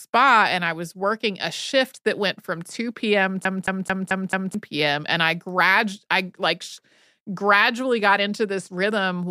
spa and I was working a shift that went from 2 p.m. to p.m. And I grad, I like sh- gradually got into this rhythm